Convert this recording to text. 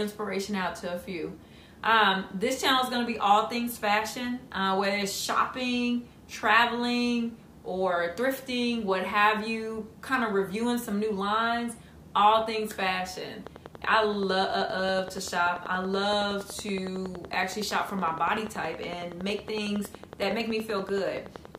inspiration out to a few. Um, this channel is going to be all things fashion, uh, whether it's shopping, traveling, or thrifting, what have you, kind of reviewing some new lines, all things fashion. I love uh, uh, to shop. I love to actually shop for my body type and make things that make me feel good.